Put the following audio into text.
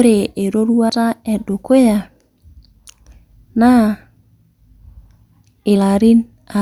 Ore eroruata edukuya naa ilarin